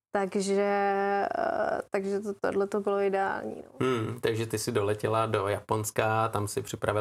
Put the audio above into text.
Takže, eh, takže to, tohle to bylo ideální. No. Hmm, takže ty si doletěla do Japonska, tam si připravila